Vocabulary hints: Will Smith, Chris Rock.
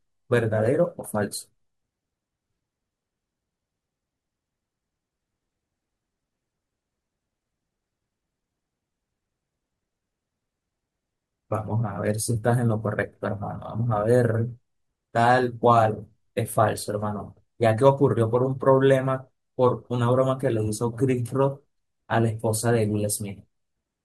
¿verdadero o falso? Vamos a ver si estás en lo correcto, hermano. Vamos a ver tal cual es falso, hermano. Ya que ocurrió por un problema, por una broma que le hizo Chris Rock a la esposa de Will Smith.